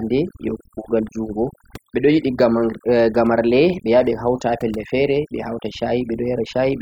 ndande yahugo kugal jungo ɓe ɗo yiɗi gamarle, ɓe yaha ɓe hauta ha pelle fe're, ɓe hauta shayi ɓe ɗo yara shayi